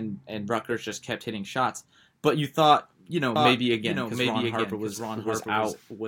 And and Rutgers just kept hitting shots, but you thought, you know, maybe again because Ron Harper was was out,